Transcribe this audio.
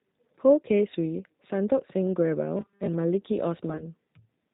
Poh Kay Swee Santokh Singh Grewal and Maliki Osman